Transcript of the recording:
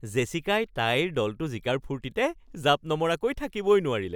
জেছিকাই তাইৰ দলটো জিকাৰ ফূৰ্তিতে জাঁপ নমৰাকৈ থাকিবই নোৱাৰিলে